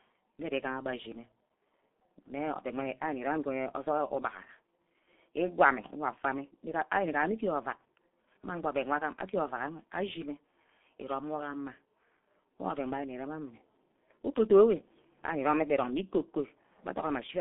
nne oven wor ari nne ren ke osoil ubaghera, igwa ame nga afame, ari imang mme igee ovack, amang gba oven wor agam ashime irome wor ke amah, wor oven ari nni rem amin. obodor enwe wrini rong mme gbe irong ne ikoi-koi abbe adomome ashiga